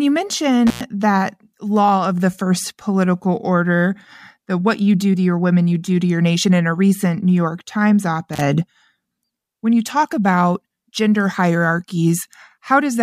you mention that law of the first political order, the what you do to your women, you do to your nation, in a recent New York Times op ed. When you talk about gender hierarchies, how does